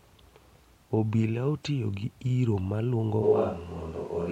Obila otiyo gi iro malungo wang' mondo